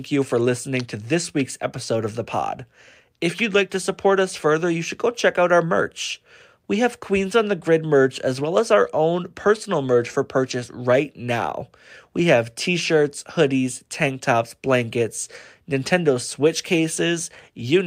you for listening to this week's episode of the pod. If you'd like to support us further, you should go check out our merch. We have Queens on the Grid merch as well as our own personal merch for purchase right now. We have t shirts, hoodies, tank tops, blankets, Nintendo Switch cases, you